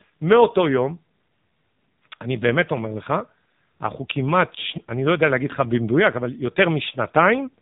מאותו יום, אני באמת אומר לך, אנחנו כמעט, אני לא יודע להגיד לך במדויק, אבל יותר משנתיים,